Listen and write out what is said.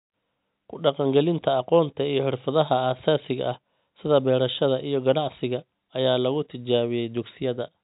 Ku dhaqangelinta aqoonta iyo xirfadaha aasaasiga ah sida beerashada iyo ganacsiga ayaa lagu tijaabiyaa dugsiyada.